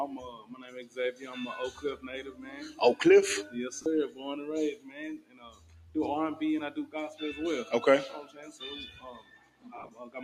I'm uh, my name is Xavier. I'm an Oak Cliff native, man. Oak Cliff? Yes, sir. Born and raised, man. And uh, do R&B and I do gospel as well. Okay. You know what I'm saying? So um, I, I got